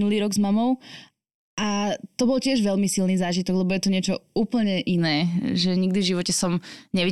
minulý rok s mamou a to bol tiež veľmi silný zážitok, lebo je to niečo úplne iné, že nikdy v živote som